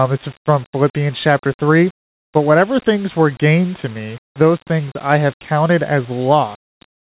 this is from Philippians chapter three. But whatever things were gained to me, those things I have counted as loss.